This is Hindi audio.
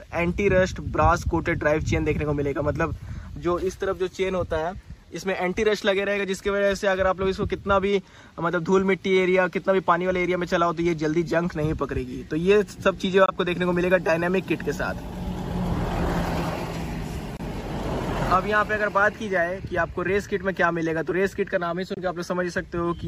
anti rust brass coated drive chain देखने को मिलेगा मतलब जो इस तरफ जो चेन होता है इसमें एंटी रस्ट लगे रहेगा जिसकी वजह से अगर आप लोग इसको कितना भी मतलब धूल मिट्टी एरिया कितना भी पानी वाले एरिया में चलाओ तो ये जल्दी जंक नहीं पकड़ेगी तो ये सब चीज़ें आपको देखने को मिलेगा डायनेमिक किट के साथ अब यहाँ पे अगर बात की जाए कि आपको रेस किट में क्या मिलेगा तो रेस किट का नाम ही सुनकर आप लोग समझ सकते हो कि